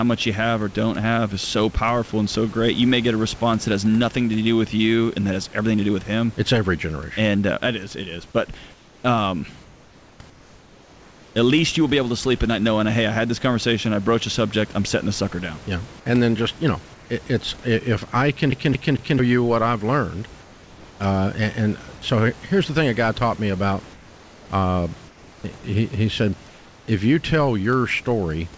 much you have or don't have is so powerful and so great. You may get a response that has nothing to do with you and that has everything to do with him. It's every generation, and uh, it is, it is. But um, at least you will be able to sleep at night knowing, hey, I had this conversation, I broached a subject, I'm setting the sucker down. Yeah, and then just you know, it, it's if I can you what I've learned, uh, and, and, so here's the thing a guy taught me about. Uh, he he said, if you tell your story,